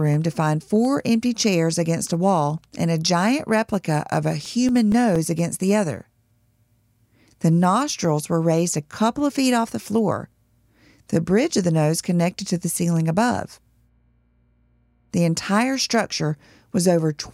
room to find four empty chairs against a wall and a giant replica of a human nose against the other. The nostrils were raised a couple of feet off the floor. The bridge of the nose connected to the ceiling above. The entire structure was over